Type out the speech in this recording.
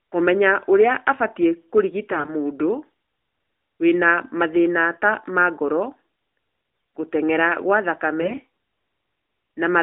kũmenya ũrĩa abatiĩ kũrigita mũndũ wĩna mathĩna ta ma ngoro, gũteng'era gwa thakame na